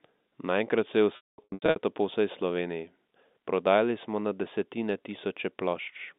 Naenkrat se je vsulo koncertov po vsej Sloveniji, prodajali smo na desetine tisoče plošč.